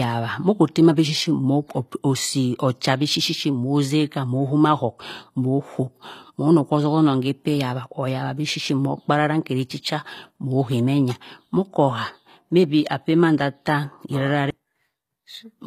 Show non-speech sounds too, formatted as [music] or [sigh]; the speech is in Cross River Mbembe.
yawah moh okho termah bishi shi mho si ocha sishi shi mho zay kha moh zima halk mho kho mho zoh ozhonong hay epeyaws oyawah sishi mho mho kpara arankhe ri chi cha mho hay men yah moh kho ha maybe akpay manda torn erarahi [hesitation]